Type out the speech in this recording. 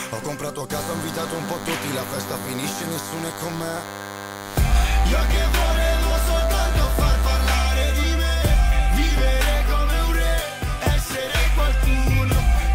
Ho comprato a casa, ho invitato un po' tutti, la festa finisce, nessuno è con me Io che volevo soltanto